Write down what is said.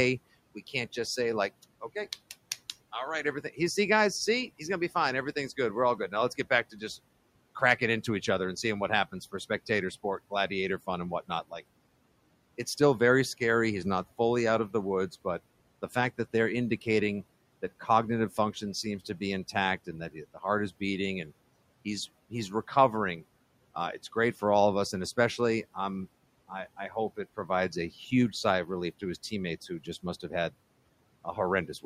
We can't just say, like, okay, all right, everything. He, see, guys, see, he's going to be fine. Everything's good. We're all good. Now let's get back to just cracking into each other and seeing what happens for spectator sport, gladiator fun, and whatnot. Like, it's still very scary. He's not fully out of the woods, but the fact that they're indicating that cognitive function seems to be intact and that the heart is beating and he's he's recovering, uh, it's great for all of us. And especially, um, I I hope it provides a huge sigh of relief to his teammates who just must have had a horrendous